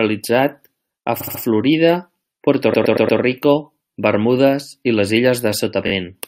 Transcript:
naturalitzat a Florida, Puerto Rico, Bermudes i les Illes de Sotavent.